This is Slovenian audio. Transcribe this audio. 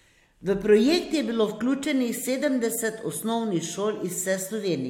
V projekt je bilo vključenih sedemdeset osnovnih šol iz vse Slovenije.